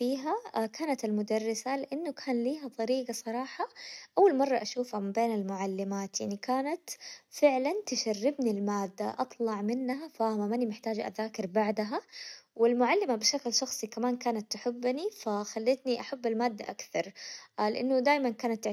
فيها كانت المدرسة لأنه كان ليها طريقة صراحة أول مرة أشوفها من بين المعلمات، يعني كانت فعلاً تشربني المادة أطلع منها فاهمة ماني محتاجة أذاكر بعدها، والمعلمة بشكل شخصي كمان كانت تحبني فخلتني أحب المادة أكثر لأنه دايماً كانت